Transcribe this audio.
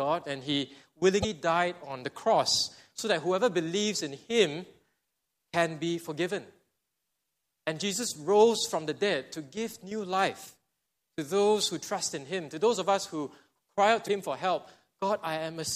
God and he willingly died on the cross so that whoever believes in him can be forgiven. And Jesus rose from the dead to give new life to those who trust in him, to those of us who cry out him for help God, I am a